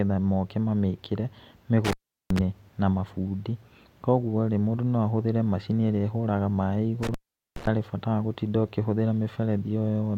moke mamĩkĩre mĩgũnda-inĩ, na mabundi. Koguo rĩ, mũndũ no ahũthĩre macini ĩrĩa ĩhũraga maaĩ igũrũ hatarĩ bata wa gũtinda ũkĩhũthĩra mĩberethi ĩyo yothe,